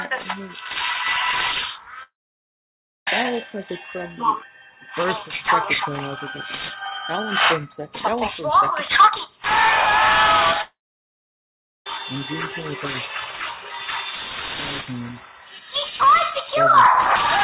this. That looks like a from Mom, first and second one I think it's that one's from second. That one's from second. He's going to kill us!